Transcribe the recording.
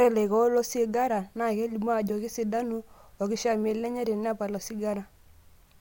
laikok losigara naa kelimu ajo kesidanu olkishamiet lenye tenepal osigara.